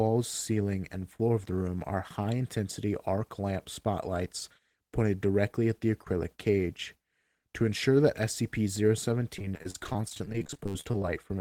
walls, ceiling, and floor of the room are high intensity arc lamp spotlights pointed directly at the acrylic cage. To ensure that SCP 017 is constantly exposed to light from